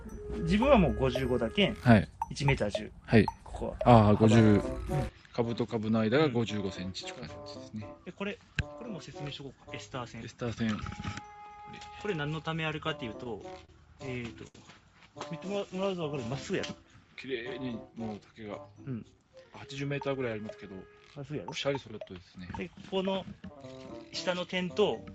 自分はもう55だけはい。1メーター10。はい。ここは。ああ、50。株と株の間が55センチ、直線ですね。で、これ、これも説明しとこうか。エスター線。エスター線。これ、これ何のためあるかというと、えっ、ー、と、見てもらうとわかる。まっすぐやろ。綺麗に、もう竹が。うん。80メーターぐらいありますけど、まっすぐやろ。おしゃれそれとですね。で、ここの、下の点と、